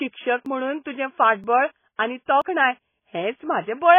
शिक्षक म्हुणून तुजें फाटबळ आनी तोखणाय हेंच म्हाजें